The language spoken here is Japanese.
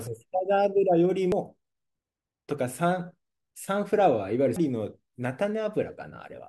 そのサラダ油よりもとかサン、サンフラワーいわゆるりの菜種油かなあれは